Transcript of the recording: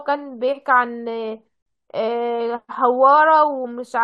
وكان بيحكي عن آه، آه، هوارة ومش